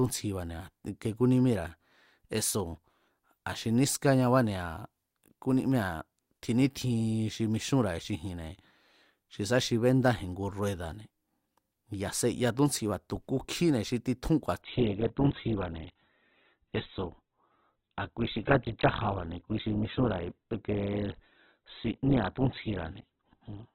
túntsjiba̱ne̱ ike kúnímíra̱ eso̱ a̱ tinískáñábane̱ kúnímíra̱ tjin nítjin xi mixúnra̱ji̱n xi ji̱nne̱ xi sá xi béndáji̱n ngu rueda̱ne̱ ya̱ seya túntsjiba̱ tú kukjíne̱ xi titjú ku̱a̱tsjie túntsjiba̱ne̱ eso̱ a̱ kui xi kátsichájaba̱ne̱ xi mixúnra̱ji̱n ikie siníera̱ túntsjira̱ne̱ jo̱on